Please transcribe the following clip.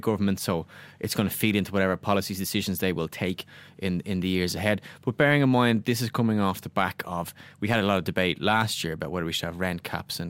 government, so it's going to feed into whatever policies decisions they will take in in the years ahead. But bearing in mind, this is coming off the back of we had a lot of debate last year about whether we should have rent caps and